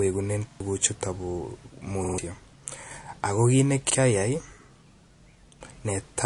nonyorunen tuguchuton mutyo, ago kit ne kiyay ii netaa